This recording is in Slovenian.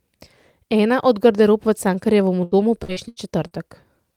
Ena od garderob v Cankarjevem domu prejšnji četrtek.